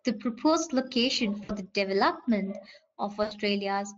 the proposed location for the development of Australia's